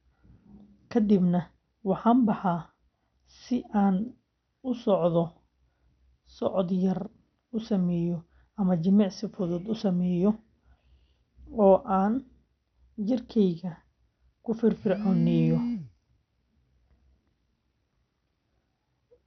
kadibna waxaan baxaa si aan socod yar u sameeyo ama jimicsi fudud u sameeyo oo aan jidhkayga ku firfircooneeyo,